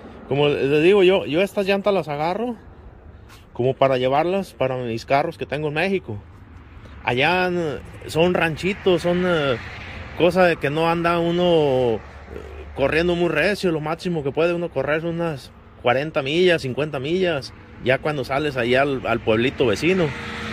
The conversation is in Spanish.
como les digo yo yo estas llantas las agarro como para llevarlas para mis carros que tengo en México allá son ranchitos son eh, cosas de que no anda uno eh, corriendo muy recio lo máximo que puede uno correr es unas 40 millas 50 millas ya cuando sales ahí al, pueblito vecino.